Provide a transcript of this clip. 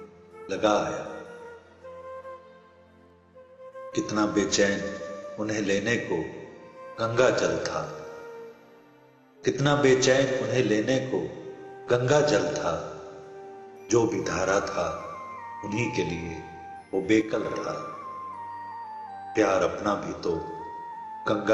लगा आया कितना बेचैन उन्हें लेने को गंगा जल था कितना बेचैन उन्हें लेने को गंगा जल था जो भी धारा था उन्हीं के लिए वो बेकल था प्यार अपना भी तो गंगा